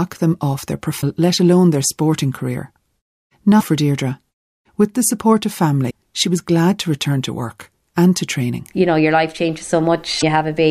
knock them off their professional, let alone their sporting career. Not for Deirdre. With the support of family, she was glad to return to work and to training. You know, your life changes so much, you have a